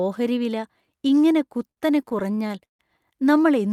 ഓഹരി വില ഇങ്ങനെ കുത്തനെ കുറഞ്ഞാല്‍ നമ്മള്‍